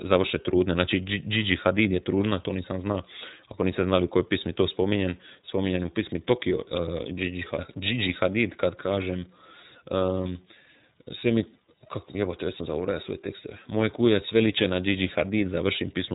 završe trudne, znači Gigi Hadid je trudna, to nisam zna, ako niste znali u kojoj pismi to spominjen, spominjen u pismi Tokio Gigi, eh, Hadid kad kažem um, sve mi kako, već sam zauraja svoje tekstove. Moj kujac veliče na Gigi Hadid, završim pismu